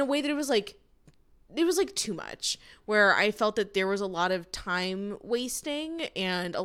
a way that it was like it was like too much where i felt that there was a lot of time wasting and a